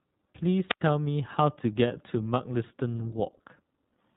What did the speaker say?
please tell me how to get to Mugliston Walk